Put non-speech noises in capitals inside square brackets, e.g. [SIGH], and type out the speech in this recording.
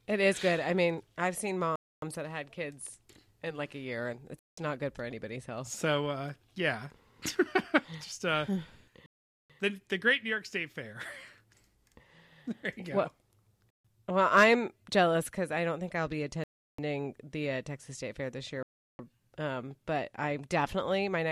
it is good. I mean, I've seen moms that had kids in like a year, and it's not good for anybody's health. So, uh, yeah, [LAUGHS] just uh, the the Great New York State Fair. there you go. Well, well I'm jealous because I don't think I'll be attending the uh, Texas State Fair this year, um, but I'm definitely my